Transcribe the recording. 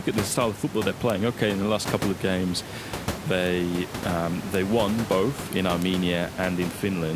look at the style of football they're playing. Okay, in the last couple of games, they um, they won both in Armenia and in Finland,